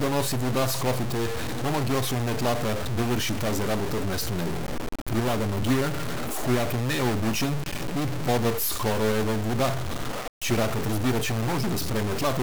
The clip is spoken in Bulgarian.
да носи вода с кофите, помагиосва метлата да върши тази работа вместо него. Прилага магия, в която не е обучен и подът скоро е във вода. Чиракът разбира, че не може да спре метлата,